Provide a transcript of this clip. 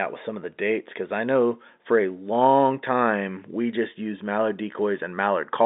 out with some of the dates because I know for a long time we just used mallard decoys and mallard